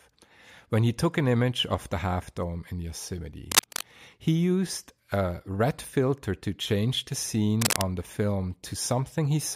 when he took an image of the Half Dome in Yosemite. He used a red filter to change the scene on the film to something he